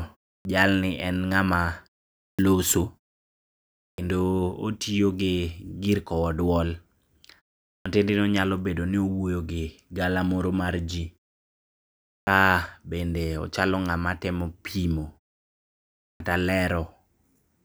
jalni en ng'ama loso kendo otiyogi gir kowo duol, matiendeni onyalo bedoni owuoyo gi gala moro mar jii, kabende ochalo ng'ama temo pimo kata lero